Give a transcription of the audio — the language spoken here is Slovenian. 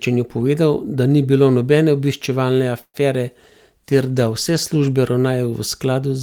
srečanju povedal, da ni bilo nobene obveščevalne afere ter da vse službe ravnajo v skladu